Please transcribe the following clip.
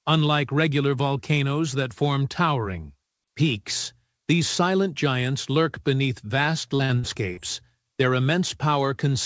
Unlike regular volcanoes that form towering, peaks, these silent giants lurk beneath vast landscapes, their immense power